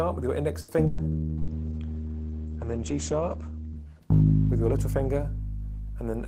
with your index finger. And then G sharp with your little finger. And then